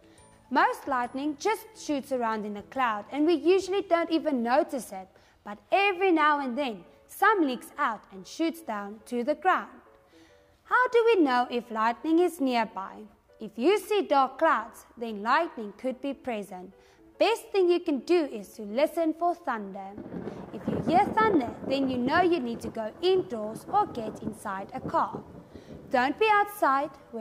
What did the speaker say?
Most lightning just shoots around in a cloud and we usually don't even notice it, but every now and then some leaks out and shoots down to the ground. How do we know if lightning is nearby? If you see dark clouds, then lightning could be present. Best thing you can do is to listen for thunder. If you hear thunder, then you know you need to go indoors or get inside a car. Don't be outside where